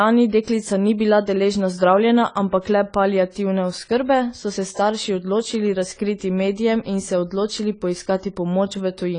deklica ni bila deležna zdravljenja, ampak le paliativne oskrbe, so se starši odločili razkriti medijem in se odločili poiskati pomoč v